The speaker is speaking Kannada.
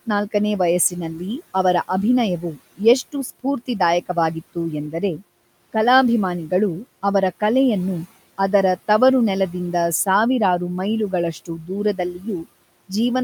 ಎಪ್ಪತ್ತ್ನಾಲ್ಕನೇ ವಯಸ್ಸಿನಲ್ಲಿ ಅವರ ಅಭಿನಯವು ಎಷ್ಟು ಸ್ಫೂರ್ತಿದಾಯಕವಾಗಿತ್ತು ಎಂದರೆ ಕಲಾಭಿಮಾನಿಗಳು ಅವರ ಕಲೆಯನ್ನು ಅದರ ತವರುನೆಲದಿಂದ ಸಾವಿರಾರು ಮೈಲುಗಳಷ್ಟು ದೂರದಲ್ಲಿಯೂ